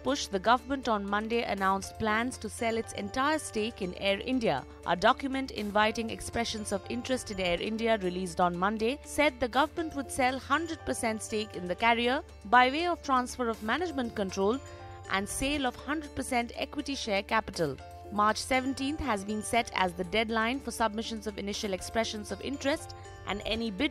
push, the government on Monday announced plans to sell its entire stake in Air India. A document inviting expressions of interest in Air India released on Monday said the government would sell 100% stake in the carrier by way of transfer of management control and sale of 100% equity share capital. March 17th has been set as the deadline for submissions of initial expressions of interest, and any bidder